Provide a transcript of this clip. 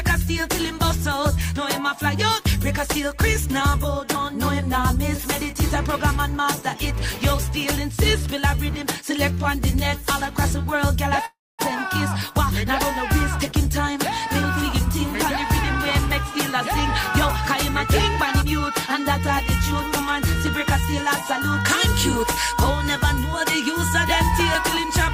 break a steel till him bust out. Know him a fly out, break a steel. Chris now, but don't know him now. Miss meditate, program and master it this Will I read him? Select on the net All across the world, gal I send kiss Wow, now on the wrist, taking time Build for him team, can you read him where Max still a sing? Yo, call him a king, man him youth And that attitude, come on See break a seal, a salute, kind cute Cole never know the use of them Tear till him chop